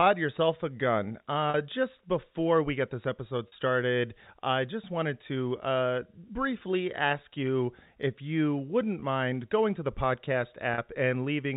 Pod Yourself a Gun. Uh, just before we get this episode started, I just wanted to uh, briefly ask you if you wouldn't mind going to the podcast app and leaving